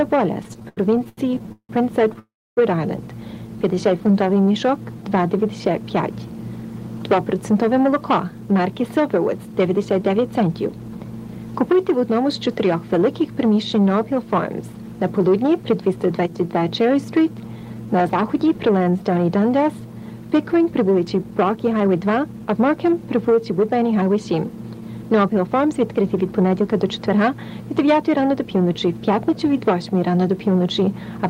барболя з провінції Prince Edward Island 50 фунтовий мішок 2,95. 2% молоко марки Silverwoods 99 центів. Купуйте в одному з чотирьох великих приміщень North Hill Farms на полудні при 222 Cherry Street, на заході при Lansdowne Dundas, Pickering при вулиці Brock Highway 2, а в Markham при вулиці Woodbine Highway 7. North Hill Farms відкриті від понеділка до четверга від 9 рано до півночі, в п'ятницю від 8 рано до півночі, а в